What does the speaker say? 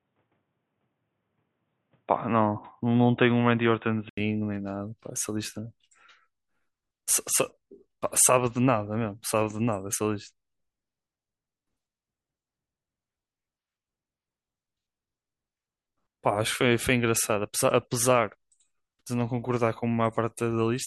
Pá, não, não não tem um Randy Ortonzinho nem nada, pá, essa lista sa- sa- pá, sabe de nada mesmo, sabe de nada essa lista. Pá, acho que foi, foi engraçado, apesar, apesar de não concordar com a maior parte da lista,